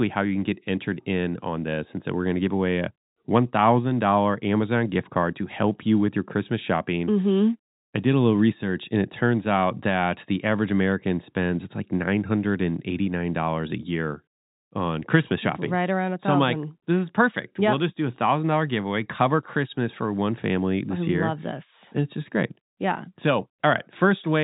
how you can get entered in on this. And so we're going to give away a $1,000 Amazon gift card to help you with your Christmas shopping. Mm-hmm. I did a little research and it turns out that the average American spends it's like $989 a year on Christmas shopping. Right around a thousand. So I'm like, this is perfect. Yep. We'll just do a thousand dollar giveaway, cover Christmas for one family this I year. Love this. And it's just great. Yeah. So, all right. First